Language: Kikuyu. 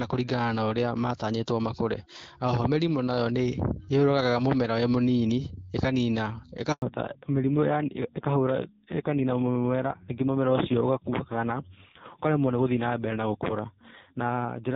kũringana na ũrĩa matanyĩtwo makũre. O ho mĩrimũ nayo nĩ yũragaga mũmera wĩ mũnini, ĩkanina, ĩkahota, mĩrimũ yani ĩkahũra ĩkanina mũmera, rĩngĩ mũmera ũcio ũgakua kana ũkaremwo nĩ gũthiĩ na mbere na gũkũra, na njĩra